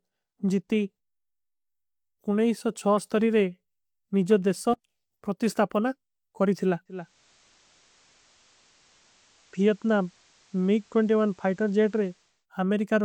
ଜିତୀ ସ୍ଥରୀ ରେ ନିଜଦେଶନ। ପ୍ରତିସ୍ଥାପନା କରୀ ଥିଲା ଵିଯତ୍ନାମ ମିକ ଫାଇଟର ଜେଟ ରେ। ଅମେରିକା